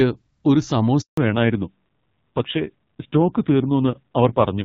ഒരു സമോസ വേണായിരുന്നു, പക്ഷേ സ്റ്റോക്ക് തീർന്നുന്ന് അവർ പറഞ്ഞു.